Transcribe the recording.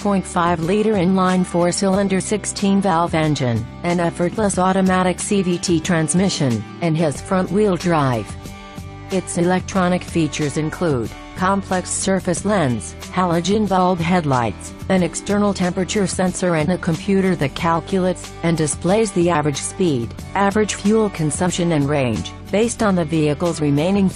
2.5-liter inline four-cylinder 16-valve engine, an effortless automatic CVT transmission, and has front-wheel drive. Its electronic features include complex surface lens, halogen bulb headlights, an external temperature sensor and a computer that calculates and displays the average speed, average fuel consumption and range, based on the vehicle's remaining